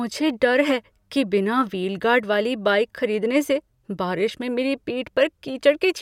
मुझे डर है कि बिना व्हील गार्ड वाली बाइक खरीदने से बारिश में मेरी पीठ पर कीचड़ के